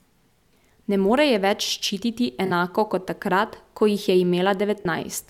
Ne more je več ščititi enako kot takrat, ko jih je imela devetnajst.